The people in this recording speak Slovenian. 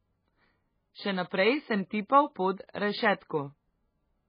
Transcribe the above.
Še naprej sem tipal pod rešetko.